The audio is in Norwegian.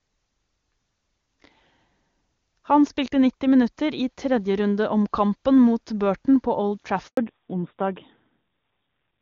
Han spilte 90 minutter i 3. runde-omkampen mot Burton på Old Trafford onsdag.